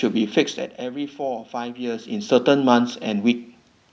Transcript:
should be fixed at every four five years in a certain month and week